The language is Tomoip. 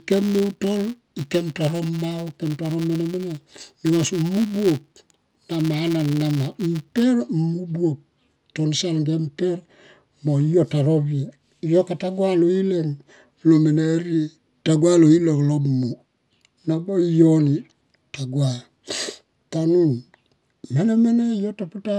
ikem me utol ikem ta ro mene mene bikos i buop na mana na ma mper mu buop to nsal geni mper mo yo ta rovie. Yo kata gua lo ileng lo mene rie. Ta gua lo ileng lo mu. Nago yo ni tagua tanun. Mene mene,